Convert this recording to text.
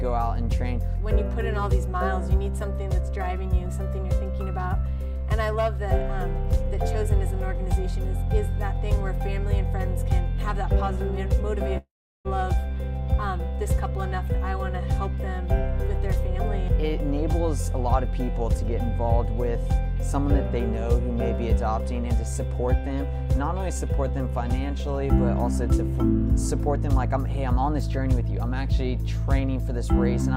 go out and train. When you put in all these miles, you need something that's driving you, something you're thinking about. And I love that um, that Chosen as an organization is, is that thing where family and friends can have that positive motivator love um, this couple enough that I want to help them it enables a lot of people to get involved with someone that they know who may be adopting and to support them, not only support them financially, but also to support them like, I'm, hey, I'm on this journey with you. I'm actually training for this race and